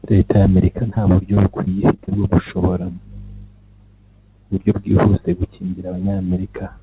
Leta y’Amerika nta buryo bukwiye ifite bwo gushobora mu buryo bwihuse gukingira Abanyamerika